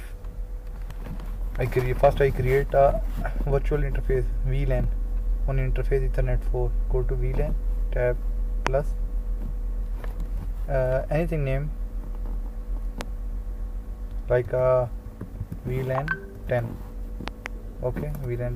I create first I create a virtual interface VLAN on interface Ethernet 4 go to VLAN tab plus uh, anything name like a uh, VLAN 10 okay VLAN